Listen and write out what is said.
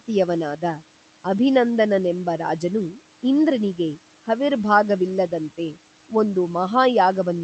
ಸಂತತಿಯವನಾದ ಅಭಿನಂದನನೆಂಬ ರಾಜನು ಇಂದ್ರನಿಗೆ ಹವಿರ್ಭಾಗವಿಲ್ಲದಂತೆ ಒಂದು ಮಹಾ ಯಾಗವನ್ನು